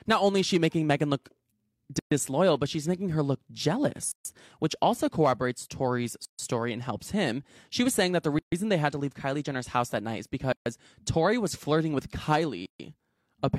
Not only is she making Megan look disloyal, but she's making her look jealous, which also corroborates Tory's story and helps him. She was saying that the reason they had to leave Kylie Jenner's house that night is because Tory was flirting with Kylie,